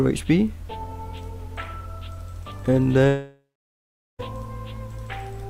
HP. And then...